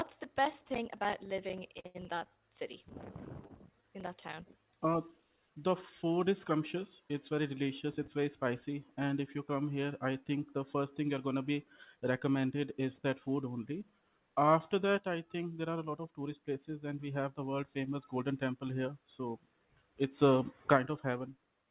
what's the best thing about living in that city, in that town? Uh, the food is scrumptious. It's very delicious. It's very spicy. And if you come here, I think the first thing you're gonna be recommended is that food only after that i think there are a lot of tourist places and we have the world famous golden temple here so it's a kind of heaven